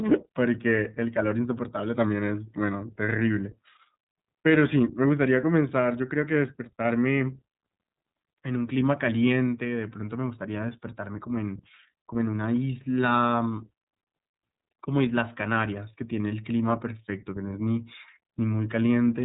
porque el calor insoportable también es, bueno, terrible. Pero sí, me gustaría comenzar, yo creo que despertarme en un clima caliente, de pronto me gustaría despertarme como en, como en una isla, mm, como Islas Canarias, que tiene el clima perfecto, que no es ni, ni muy caliente,